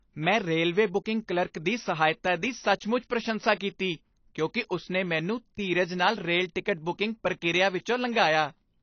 ਮੈਂ railway booking clerk ਦੀ ਸਹਾਇਤਾ ਦੀ ਸੱਚਮੁੱਚ ਪ੍ਰਸ਼ੰਸਾ ਕੀਤੀ ਕਿਉਂਕਿ ਉਸ ਨੇ ਮੈਨੂੰ ਧੀਰਜ ਨਾਲ ਰੇਲ ਟਿਕਟ ਬੁਕਿੰਗ ਪ੍ਰਕਿਰਿਆ ਵਿਚੋਂ ਲਘਾਇਆ।